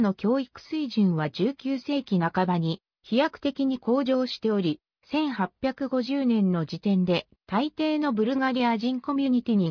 の教育水準は19世紀半ばに飛躍的に向上しており、1850年の時点で大抵のブルガリア人コミュニティに